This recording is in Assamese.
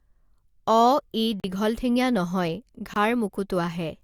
অ ই দীঘল ঠেঙীয়া নহয় ঘাৰ মোকোটোৱাহে